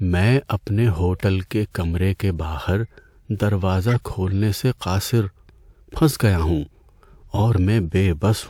میں اپنے ہوٹل کے کمرے کے باہر، دروازہ کھولنے سے قاصر، پھنس گیا ہوں اور میں بے بس